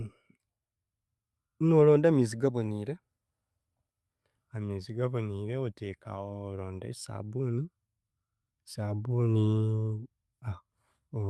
nooronda amiizi gaboniire, amiizi gaboniire oteeka oronda esaabuni esaabuni